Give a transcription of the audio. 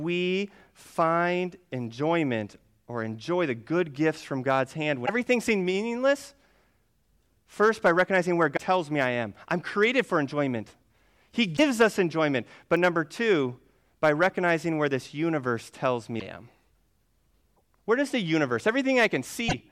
we find enjoyment or enjoy the good gifts from God's hand when everything seemed meaningless? First, by recognizing where God tells me I am. I'm created for enjoyment. He gives us enjoyment. But number two, by recognizing where this universe tells me am. Where does the universe, everything I can see,